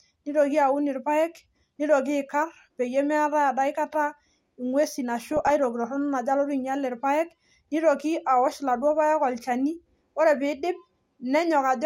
neikarr pee mijing ake nguesi najo alotu ainyial irpaek nenyok